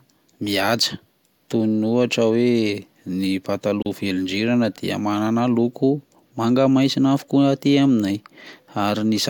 mihaja toin'ny ohatra hoe ny pataloha velon-drirana dia mananaloko manga maizina avokoa aty aminay, ary ny